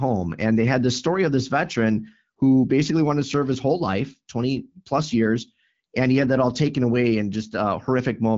Home. And they had the story of this veteran who basically wanted to serve his whole life, 20 plus years. And he had that all taken away in just a horrific